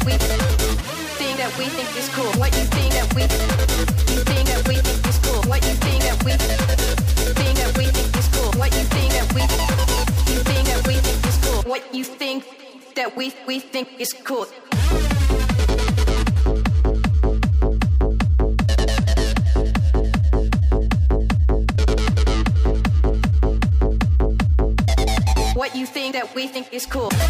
we, we think is cool. What you think that we think is cool.